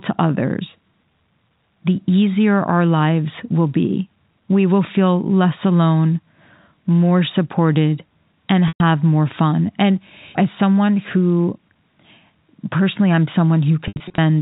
to others, the easier our lives will be. We will feel less alone, more supported, and have more fun. And as someone who personally, I'm someone who can spend